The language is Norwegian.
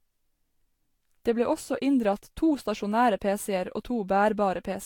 Det ble også inndratt to stasjonære PC-er og to bærbare